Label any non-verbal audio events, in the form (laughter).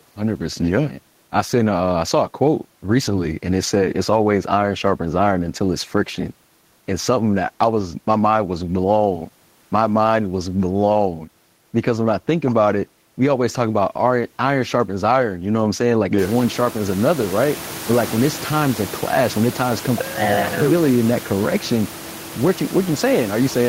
100%. Yeah. I seen uh, I saw a quote recently and it said it's always iron sharpens iron until it's friction. And something that I was my mind was blown. My mind was blown because when I think about it, we always talk about iron, iron sharpens iron. You know what I'm saying? Like yeah. it's one sharpens another, right? But like when it's time to clash, when the times come ability (laughs) in that correction, what you what you saying? Are you saying,